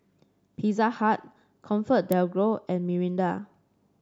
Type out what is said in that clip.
Pizza Hut ComfortDelGro and Mirinda